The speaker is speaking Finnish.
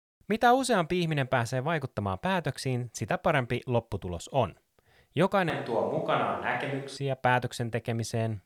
Mitä useampi ihminen pääsee vaikuttamaan päätöksiin, sitä parempi lopputulos on. Jokainen tuo mukanaan näkemyksiä päätöksen tekemiseen.